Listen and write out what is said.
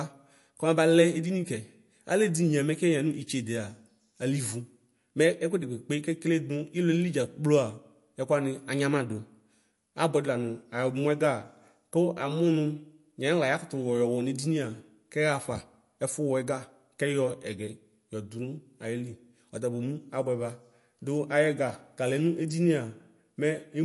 kɔmabalɛ edini kɛ aledinia makɛ yanʋ itsedea alivʋ mɛ ɛkʋdi kpekpe kekele nʋ ilʋɛli dza kploa ɛkʋ wani anyamadʋ abʋɛ dui lanʋ amʋ ɛga kʋ amʋnʋ yanixla yakʋtʋ yɔwɔ nʋ edinia kɛxafa ɛfʋwɛga kɛyɔ ɛgɛ yɔdʋnʋ ayili ɔta bʋmʋ abʋɛba dʋ ayɛga kalɛnʋ edinia mɛ emʋ